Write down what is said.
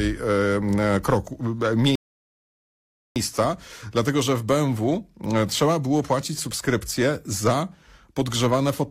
e, kroku, miejsca, dlatego że w BMW trzeba było płacić subskrypcję za podgrzewane